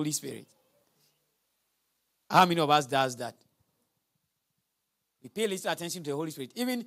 Holy Spirit. How many of us does that? We pay little attention to the Holy Spirit. Even,